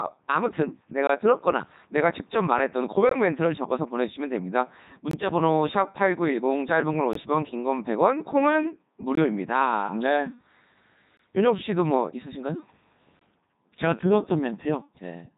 아무튼 내가 들었거나 내가 직접 말했던 고백 멘트를 적어서 보내주시면 됩니다. 문자번호 샵 #8910 짧은 건 50원, 긴 건 100원, 콩은 무료입니다. 네. 윤정수 씨도 뭐 있으신가요? 제가 들었던 멘트요. 네.